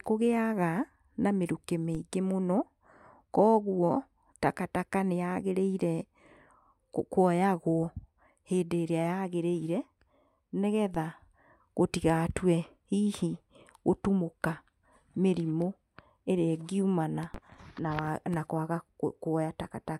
kũgĩaga na mĩrukĩ mĩingĩ mũno, kwoguo takataka nĩyagĩrĩirwo kuoyagwo hĩndĩ ĩrĩa yagĩrĩire, gũtigatue hihi gũtumũka mĩrimũ ĩrĩa ĩngumana na kwaga kuoya takataka